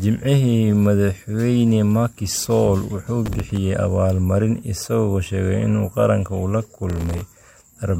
Jimcihii, Madaxweyne Macky Sall wuxuu bixiyay abaal-marin, isagoo sheegay in qaranka uu la kulmay